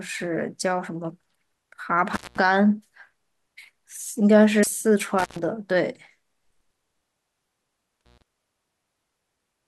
是叫什么爬爬柑？应该是四川的，对，